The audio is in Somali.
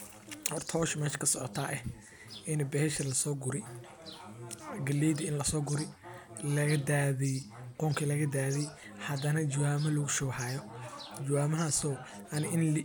sababto ah waa howl muhiim ah in la isticmaalo wuxuu hagajiya dismahayciida wuxuuna siinaya adeegsadaha amni